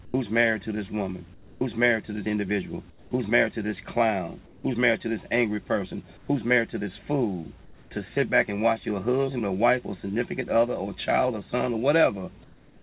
Who's married to this woman? Who's married to this individual? who's married to this clown, who's married to this angry person, who's married to this fool, to sit back and watch your husband or wife or significant other or child or son or whatever